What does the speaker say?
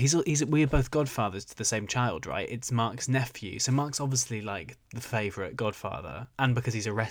He's, he's we're both godfathers to the same child, right? It's Mark's nephew, so Mark's obviously like the favorite godfather, and because he's a